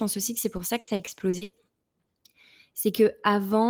pense aussi que c'est pour ça que ça a explosé. C'est que avant,